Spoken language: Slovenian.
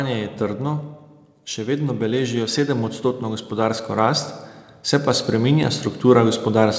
je trdno, še vedno beležijo sedemodstotno gospodarsko rast, se pa spreminja struktura gospodarstva.